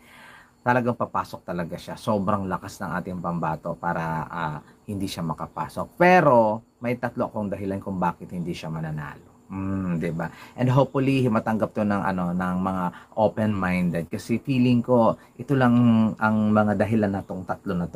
Talagang papasok talaga siya. Sobrang lakas ng ating pambato para uh, hindi siya makapasok. Pero may tatlo akong dahilan kung bakit hindi siya mananalo. Mm, 'di ba? And hopefully matanggap 'to ng ano ng mga open-minded kasi feeling ko ito lang ang mga dahilan natong tatlo na 'to